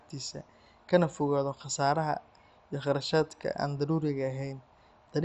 lacagtiisa, kana fogaado khasaaraha iyo kharashaadka aan daruuriga ahayn. Tani